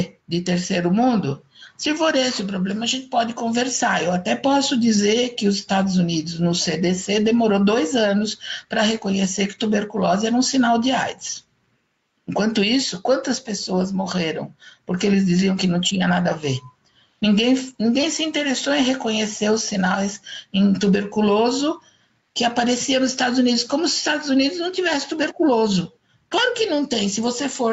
de terceiro mundo? Se for esse o problema, a gente pode conversar. Eu até posso dizer que os Estados Unidos, no CDC, demorou dois anos para reconhecer que tuberculose era um sinal de AIDS. Enquanto isso, quantas pessoas morreram porque eles diziam que não tinha nada a ver? Ninguém, ninguém se interessou em reconhecer os sinais em tuberculoso que aparecia nos Estados Unidos, como se os Estados Unidos não tivesse tuberculoso. Claro que não tem. Se você for